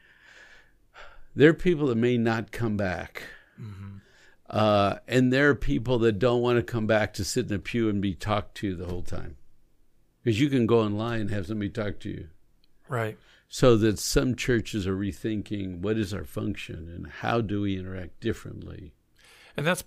there are people that may not come back. Mm-hmm. Uh, and there are people that don't want to come back to sit in a pew and be talked to the whole time. Because you can go online and have somebody talk to you. Right. So that some churches are rethinking what is our function and how do we interact differently. And that's